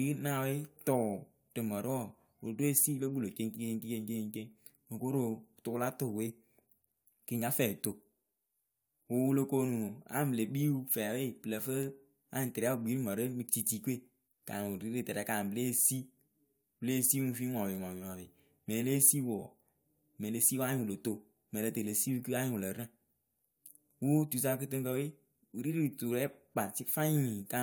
kpii naawe tʊʊ rɨ mǝrɨwe wɔɔ w,ɨlo ɖo esiyɩ lokpɨlo ceŋceŋ ceŋ ceŋ ceŋ ceŋ wɨkoro rɨ wɨla tʊʊ we kɨ yɩ nyafɛ yɨ to wɨwɨlo koonu anyɩŋ pɨle kpiwɨ fɛwe pɨlǝ fɨ anyɩŋ tɨrɛ wɨ kpii rɨ mǝrɨwe mɨ kɨtitikɨwe kanyɩŋ wɨ ri rɨ tɨrɛ kanyɩ pɨ lée si pɨ lée si pɨŋ fii mɔpɩmɔpɩmɔpɩ. melesiwu wɔɔ, melesiwu anyɩŋ wɨ lo to meletelesiwuke anyɩ wɨ lǝ rǝŋ. wutuisa kɨtɨŋkǝ we wɨ ri rɨ tɨrɛ kpatɩ fayɩŋ kanyɩŋ